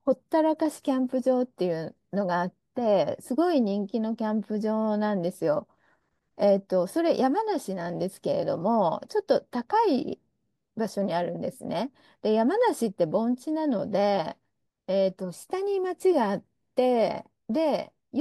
ったらかしキャンプ場っていうのがあって、すごい人気のキャンプ場なんですよ。えっと、それ山梨なんですけれども、ちょっと高い場所にあるんですね。で、山梨って盆地なので、えっと、下に町があって、で、